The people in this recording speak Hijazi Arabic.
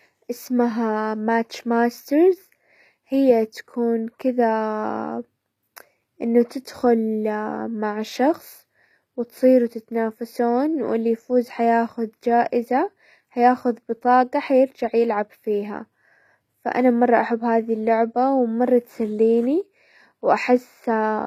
اسمها ماتش ماسترز، هي تكون كذا انه تدخل مع شخص وتصيروا تتنافسون، واللي يفوز حياخذ جائزة، حياخذ بطاقة، حيرجع يلعب فيها، فانا مرة احب هذي اللعبة ومرة تسليني، واحس